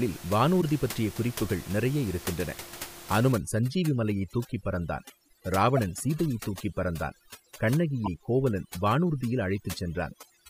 வானூர்தி பற்றிய குறிப்புகள் நெறைய இருக்கின்றன அனுமன் சஞ்சீவி மலையைத் தூக்கிப்பறந்தான் இராவணன் சீதையைத் தூக்கிப் பறந்தான் கண்ணகியை கோவலன் வானூர்தியில் அழைத்துச் சென்றான்.